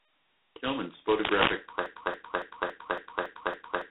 Tillmans' photographic practice